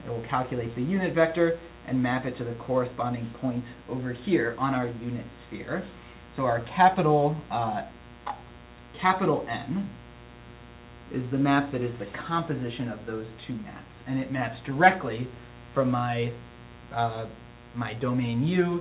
it will calculate the unit vector, and map it to the corresponding point over here on our unit sphere. So our capital, uh, capital N is the map that is the composition of those two maps. And it maps directly from my, uh, my domain U